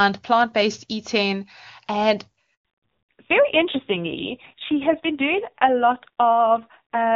plant based eating. And very interestingly, she has been doing a lot of